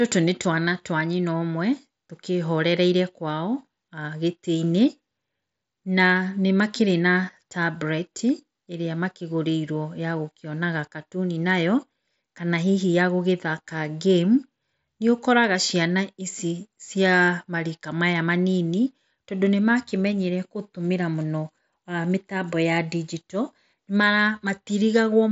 Tũtũ nĩ twana twa nyina ũmwe tũkĩhorereire kwao gĩtĩ-inĩ, na nĩ makĩrĩ na tablet ĩrĩa makĩgũrĩirwo ya gũkĩonaga gatuni nayo, kana hihi ya gũthaka game. Nĩ ũkoraga ciana ici cia marika maya manini, tondũ nĩ makĩmenyire gũtũmĩra mũno mĩtambo ya ndijito, matirigagwo